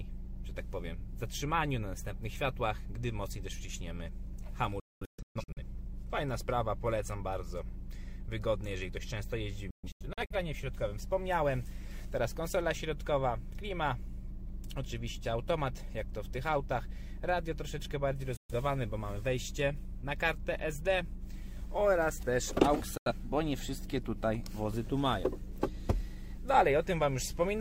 że tak powiem, zatrzymaniu na następnych światłach, gdy mocniej też wciśniemy hamulec nożny. Fajna sprawa, polecam bardzo. Wygodny, jeżeli ktoś często jeździ w mieście. Na ekranie środkowym wspomniałem. Teraz konsola środkowa, klima, oczywiście automat, jak to w tych autach. Radio troszeczkę bardziej rozbudowane, bo mamy wejście na kartę SD oraz też AUXa, bo nie wszystkie tutaj wozy tu mają. Dalej, o tym Wam już wspominałem,